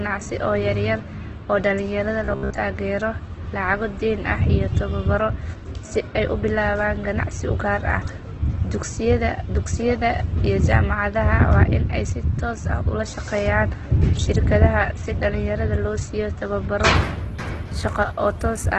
ganacsi oo yaryar oo dhalinyarada lagu taageero lacago deyn ah iyo tababaro si ay u bilaabaan ganacsi u gaar ah. Dugsiyada iyo jaamacadaha waa in ay si toos ah ula shaqeeyaan shirkadaha si dhalinyarada loo siiyo tababarro shaqo oo toos